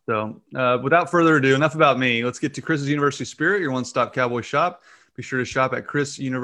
So uh, without further ado, enough about me. Let's get to Chris's University Spirit, your one-stop cowboy shop. Be sure to shop at